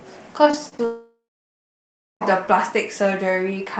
cause too the plastic surgery